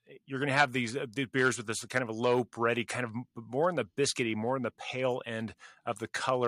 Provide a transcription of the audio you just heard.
you're going to have these, uh, these, beers with this kind of a low bready, kind of more in the biscuity, more in the pale end of the color,